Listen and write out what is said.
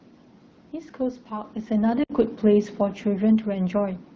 East Coast Park is another good place for children to enjoy